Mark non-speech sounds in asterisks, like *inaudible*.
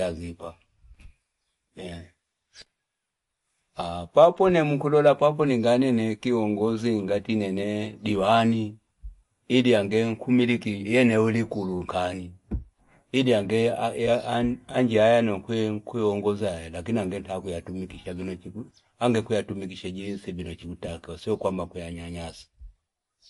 zyazipa *hesitation* papo nemwi nkulola ngati ningaya kiongozi ngati nene diwani ili ange nkumiliki ieneno nikulu nkani ili ange anji yaya yano nkuyongoza yaya lakini angentakuyatumikisha ikani angekuyatumikisha jinsi vino chikutakiwa sio kwamba nkuyanyanyasa.